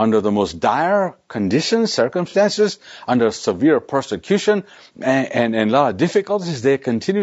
under the most dire conditions, circumstances, under severe persecution and, and, and a lot of difficulties. They continue